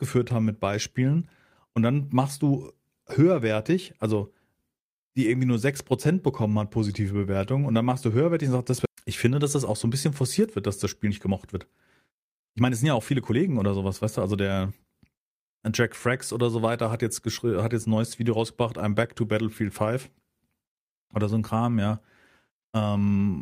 aufgeführt haben mit Beispielen, und dann machst du höherwertig, also die irgendwie nur 6% bekommen hat, positive Bewertungen, und dann machst du höherwertig und sagst, das wäre Ich finde, dass das auch so ein bisschen forciert wird, dass das Spiel nicht gemocht wird. Ich meine, es sind ja auch viele Kollegen oder sowas, weißt du, also der Jack Frax oder so weiter hat jetzt, hat jetzt ein neues Video rausgebracht, I'm Back to Battlefield 5 oder so ein Kram, ja. Ähm,